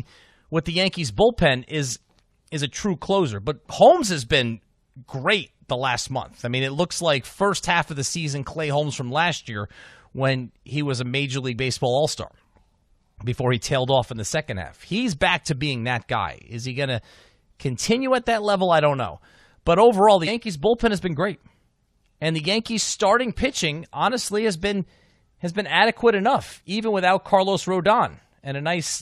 with the Yankees bullpen is is a true closer. But Holmes has been great the last month. I mean, it looks like first half of the season Clay Holmes from last year when he was a Major League Baseball All-Star before he tailed off in the second half. He's back to being that guy. Is he going to continue at that level? I don't know. But overall, the Yankees bullpen has been great. And the Yankees starting pitching honestly has been has been adequate enough even without Carlos Rodon and a nice